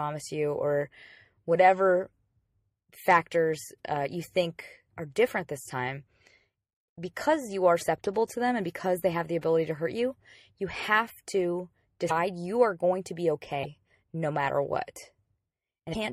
promise you or whatever factors uh, you think are different this time, because you are susceptible to them and because they have the ability to hurt you, you have to decide you are going to be okay no matter what. And can't